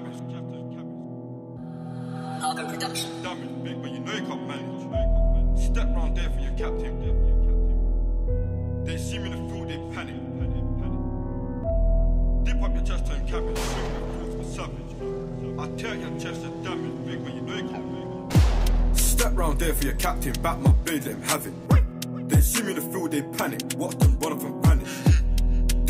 Argo production. Damage big, but you know you can't manage. Step round there for your captain. They see me in the field, they panic. Dip up your chest and cabbage. Shoot the fools for savage. I tear your chest and damage big, but you know you can't manage. Step round there for your captain. Back my blade, let him have it. They see me in the field, they panic. Watch them run off and vanish.